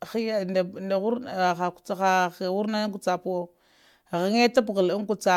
ha winna an kusapavo chəŋe ta pa həl kucap